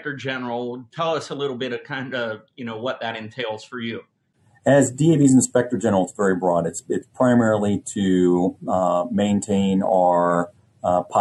general, tell us a little bit of kind of you know what that entails for you. As DAV's inspector general, it's very broad. It's it's primarily to uh, maintain our uh,